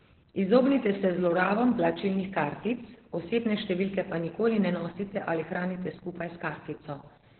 Izognite se zlorabam plačilnih kartic, osebne številke pa nikoli ne nosite ali hranite skupaj s kartico.